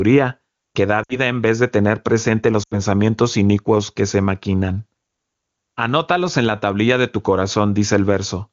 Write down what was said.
sabiduría, que da vida en vez de tener presente los pensamientos inicuos que se maquinan. Anótalos en la tablilla de tu corazón, dice el verso,